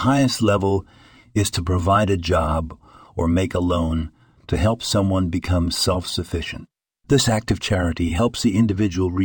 highest level is to provide a job or make a loan to help someone become self sufficient. This act of charity helps the individual